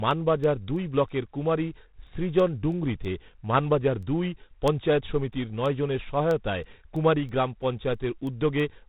মানবাজার দুই ব্লকের কুমারী সৃজন ডুংরিতে মানবাজার দুই পঞ্চায়েত সমিতির নয় জনের সহায়তায় কুমারী গ্রাম পঞ্চায়েতের উদ্যোগে